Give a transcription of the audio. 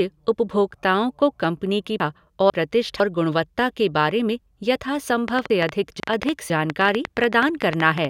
उपभोक्ताओं को कंपनी की प्रतिष्ठा और गुणवत्ता के बारे में यथासंभव अधिक से अधिक जानकारी प्रदान करना है।